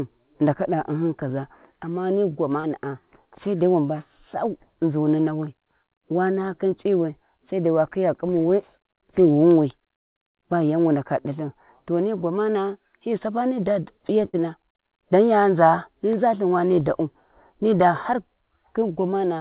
ghi ndaka da vului kaʒa amma ni gwamana’a sai dai wun ba lthau khin nzuni nawi nda-naha khin c’iwi sai dai wa khiya ƙhimu we to gwingwi ba yau wun ndaba dalthin to ni gwamana’a hi sapa daa’u ni da harkhi gwamana